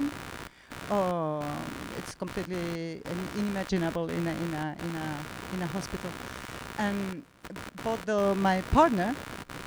Um, it's completely unimaginable in a, in a in a in a hospital, and but the, my partner,